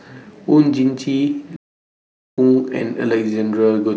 Oon Jin Gee Lienfung and Alexander